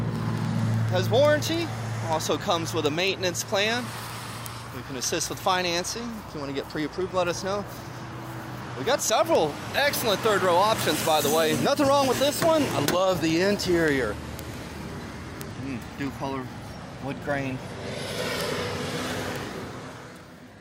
has warranty, also comes with a maintenance plan. You can assist with financing. If you want to get pre-approved, let us know. We got several excellent third row options, by the way. Nothing wrong with this one. I love the interior. Mm, dew color, wood grain.